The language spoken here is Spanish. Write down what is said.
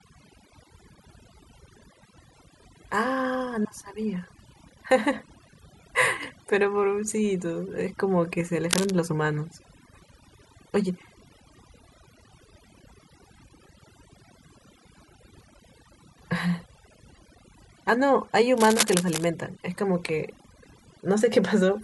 Ah, no sabía. Pero pobrecitos, es como que se alejaron de los humanos. Oye, ah, no, hay humanos que los alimentan. Es como que, no sé qué pasó,